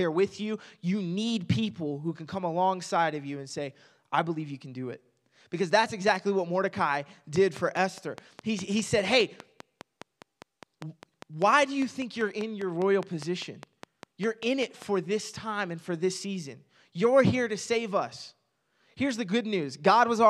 there with you, you need people who can come alongside of you and say, I believe you can do it. Because that's exactly what Mordecai did for Esther. He, he said, Hey, why do you think you're in your royal position? You're in it for this time and for this season. You're here to save us. Here's the good news God was